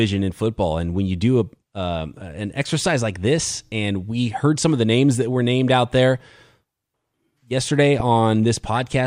division in football. And when you do a um, an exercise like this, and we heard some of the names that were named out there yesterday on this podcast